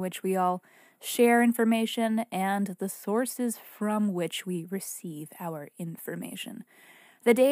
which we all share information, and the sources from which we receive our information. The